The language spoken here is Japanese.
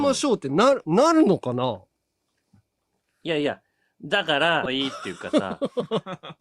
ましょうってなる、うん、なるのかないやいや、だから、いいっていうかさ、